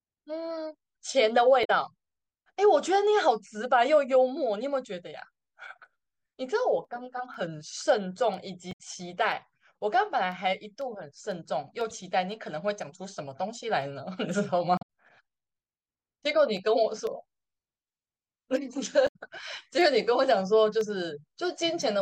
嗯，钱的味道。哎，我觉得你好直白又幽默，你有没有觉得呀？你知道我刚刚很慎重以及期待，我刚刚本来还一度很慎重又期待你可能会讲出什么东西来呢，你知道吗？结果你跟我说。结果你跟我讲说，就是就金钱的